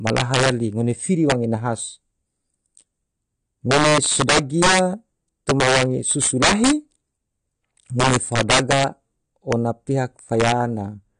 malaha yali ngone fidi wange nahas, ngone so dagi ia toma wange susu lahi ngone fadaga ona pihak fai ana